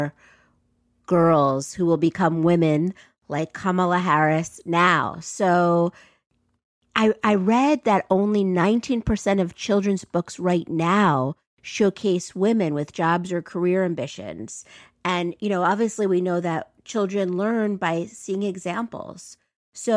girls who will become women like Kamala Harris now. So, I, I read that only 19% of children's books right now showcase women with jobs or career ambitions. And, you know, obviously we know that children learn by seeing examples. So,